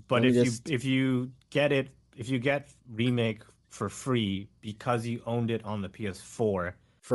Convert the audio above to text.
but if you if you get it, if you get remake for free because you owned it on the PS4 for